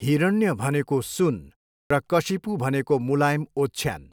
हिरण्य भनेको सुन र कशिपु भनेको मुलायम ओच्छ्यान।